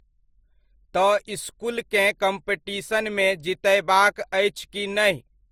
तऽ इसकुलकेँ कम्पीटशनमे जितयबाक अछि की नहि ?